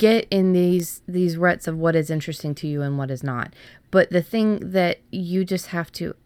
get in these these ruts of what is interesting to you and what is not but the thing that you just have to